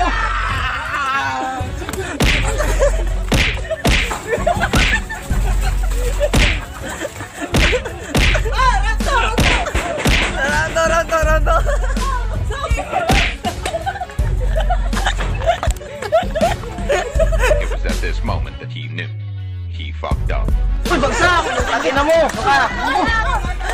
Rondo, rondo, rondo! It was at this moment that he knew he fucked up. Uy, bagsak! Akin na mo! Baka!